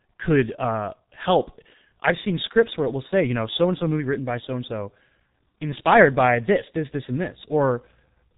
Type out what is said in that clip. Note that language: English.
could uh, help. I've seen scripts where it will say, you know, so and so movie written by so and so, inspired by this, this, this, and this, or